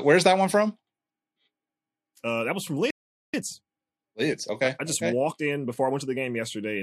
where's that one from? Uh, that was from Lids. Lids, okay. I just okay. walked in before I went to the game yesterday, and